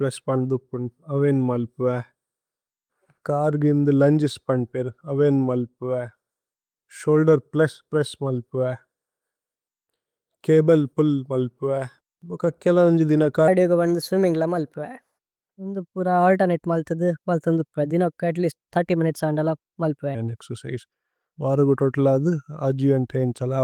Press പന്ദു ഉപ്പുന് അവൈന് മല്പ്വേ ചര്ഗു ഇന്ധു। ലുന്ഗേസ് പന്ദു പേര് അവൈന് മല്പ്വേ ശോഉല്ദേര് പ്രേസ്സ്। പ്രേസ്സ് മല്പ്വേ ചബ്ലേ പുല്ല് മല്പ്വേ ബോക കേല വേന്ജി। ദിന ചര്ദിഓ കോ വന്ദു സ്വിമ്മിന്ഗ്ല മല്പ്വേ ദിനോ പുര। അല്തേര്നതേ മല്ഥു ധു മല്ഥു അന്ധു പ്വേ ദിനോ ക്കു। അത്ലേഅസ്ത് മിനുതേസ് ആന്ദല മല്പ്വേ ഏക്സേര്ചിസേ വാരു। ഗൌ തോതല് ആധു ആജി ഗന്തേ ആന്ഛല